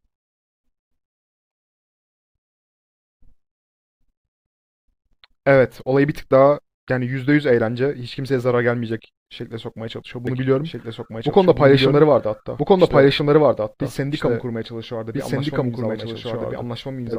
Evet, olayı bir tık daha yani %100 eğlence, hiç kimseye zarar gelmeyecek şekilde sokmaya çalışıyor. Bunu biliyorum. Bu konuda paylaşımları vardı hatta. İşte bir sendika mı kurmaya çalışıyorlardı, bir anlaşma mı imzalamaya çalışıyorlardı